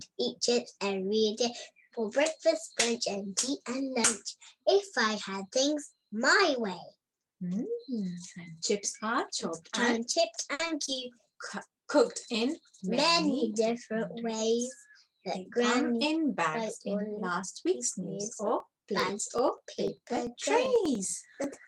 eat chips every day for breakfast, brunch, and tea and lunch if I had things my way. Mm. And chips are chopped and, and chipped and cu- cooked in many, many different ways. That come in bags in last week's news or plates or paper trays. trays.